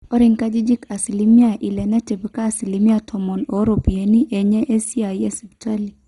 ore nkajijik asilimia ile netipika asilimia tomon ooropiyiani enye esiai esipitali